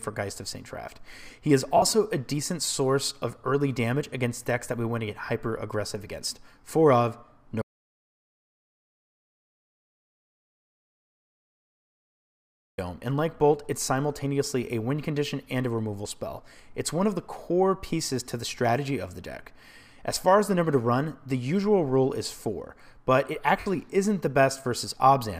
for Geist of St. Traft. He is also a decent source of early damage against decks that we want to get hyper aggressive against. Four of, no dome, and like Bolt, it's simultaneously a win condition and a removal spell. It's one of the core pieces to the strategy of the deck. As far as the number to run, the usual rule is 4, but it actually isn't the best versus Abzan.